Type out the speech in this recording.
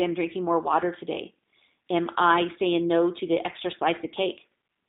I'm drinking more water today? Am I saying no to the extra slice of cake?